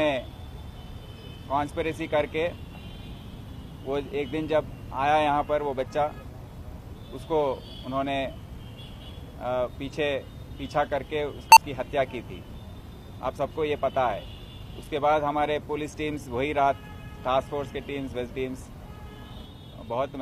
conspiracy करके वो एक दिन जब आया यहाँ पर वो बच्चा उसको उन्होंने पीछे पीछा करके उसका उसकी हत्या की थी आप सबको ये पता है उसके बाद हमारे पुलिस टीम्स वही रात टास्क फोर्स के टीम्स वेस्ट टीम्स बहुत